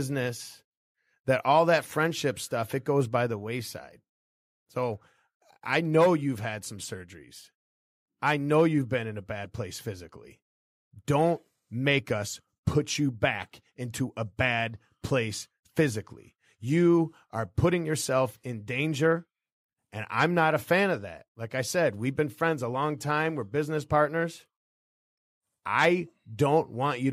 business, that all that friendship stuff, it goes by the wayside. So I know you've had some surgeries. I know you've been in a bad place physically. Don't make us put you back into a bad place physically. You are putting yourself in danger and I'm not a fan of that. Like I said, we've been friends a long time, we're business partners. I don't want you